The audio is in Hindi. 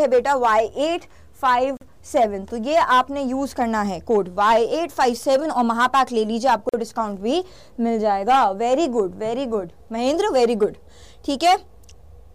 है बेटा वाई एट फाइव सेवन तो ये आपने यूज़ करना है code Y eight five seven और महापैक ले लीजिए आपको डिस्काउंट भी मिल जाएगा very good very good Mahendra very good ठीक है